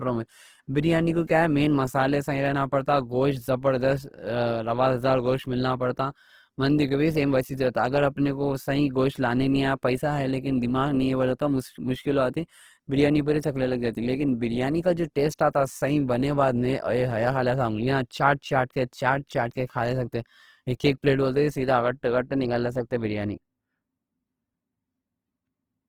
رہا ہوں، بریانی کو کیا ہے، مین مسالے صحیح رہنا پڑتا۔ پڑتا گوشت زبردست رہنا۔ تھدار گوشت ملنا پڑتا، اگر اپنے کو صحیح گوشت لانا نہیں آیا۔ پیسہ ہے لیکن دماغ نہیں ہے، وہ تو مشکل ہو آتی۔ بریانی پہ چکلے لگ جاتی، لیکن بریانی کا جو ذائقہ آتا، صحیح بنے بعد میں یہاں کھا لے سکتے ہیں۔ سامنی چاٹ چاٹ کے، چاٹ چاٹ کے کھا لے سکتے۔ ایک ایک پلیٹ بولتے سیدھا گٹ گٹ نگل لے سکتے، بریانی۔